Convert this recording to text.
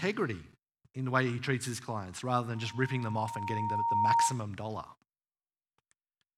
integrity in the way he treats his clients, rather than just ripping them off and getting them at the maximum dollar.